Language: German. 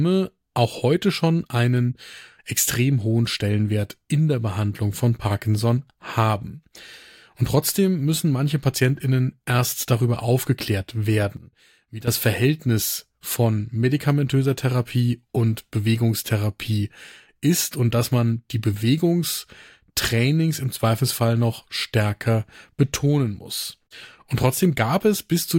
auch heute schon einen extrem hohen Stellenwert in der Behandlung von Parkinson haben. Und trotzdem müssen manche Patientinnen erst darüber aufgeklärt werden, wie das Verhältnis von medikamentöser Therapie und Bewegungstherapie ist und dass man die Bewegungstrainings im Zweifelsfall noch stärker betonen muss. Und trotzdem gab es bis zu